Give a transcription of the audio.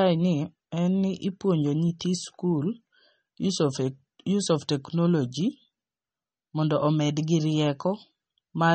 kae ni en ni ipuonjo nyithi skul use of use of technology mondo omedgi rieko mar